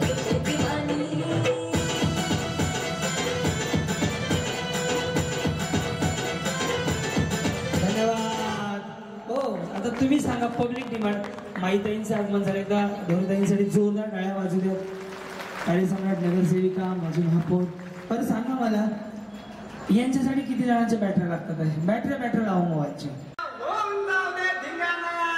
public demand माईताईंचं आगमन झालं एकदा धोरताईंसाठी जोरदार टाळ्या वाजू द्या अरे सम्राट नगरसेविका माझी महापौर बरं सांगा मला यांच्यासाठी किती जणांच्या बॅटऱ्या लागतात आहे बॅटऱ्या बॅटऱ्या लावून मोबाईलच्या